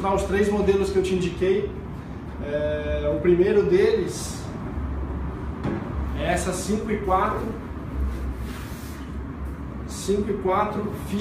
os três modelos que eu te indiquei. É, o primeiro deles é essa 5 e 4 5 e 4 Fish